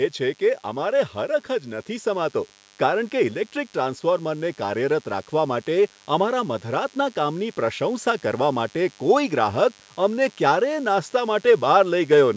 છે કે, અમારે હરખ જ નથી સમાતો કારણ કે ઇલેક્ટ્રિક ટ્રાન્સફોર્મરને કાર્યરત રાખવા માટે અમારા મધરાતના કામની પ્રશંસા કરવા માટે કોઈ ગ્રાહક અમને ક્યારેય નાસ્તા માટે બહાર લઈ ગયો